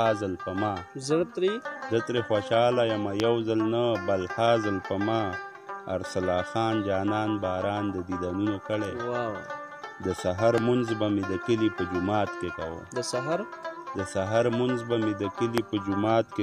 هاځل په ما زه ترې زه ترې خوشحاله یم یو ځل نه بل هاځل په ما ارسلا خان جانان باران د دیدنونو کړی واو د سحر منځ به مې د کلي په جومات کې کوو د سحر د سحر منځ به مې د کلي په جومات کې